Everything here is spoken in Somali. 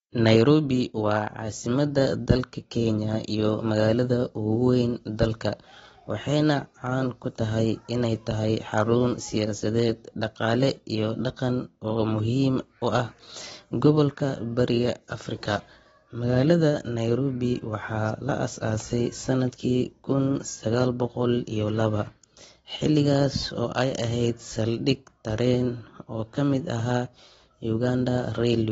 Nairobi waa caasimadda dalka Kenya iyo magaalada ugu weyn dalka, waxayna caan ku tahay inay tahay xarun siyaasadeed, dhaqaale iyo dhaqan oo muhiim u ah gobolka Bariga Afrika. Magaalada Nairobi waxaa la aasaasay sanadkii kun sagaal boqol iyo laba (1902) xilligaas oo ay ahayd saldhig tareen oo ka mid ahaa Uganda Railway.